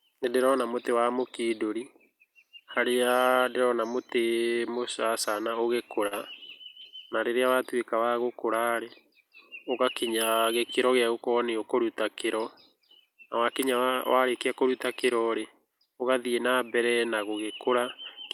Nĩ ndĩrona mũtĩ wa mũkindũri harĩa ndĩrona mũtĩ mũcacana ũgĩkũra na rĩrĩa watuĩka wa gũkũra rĩ, ũgakinya gĩkĩro gĩa gũkorũo nĩ ũkũruta kĩro, na warĩkia kũruta kĩro rĩ, ũgathiĩ na mbere na gũgĩkũra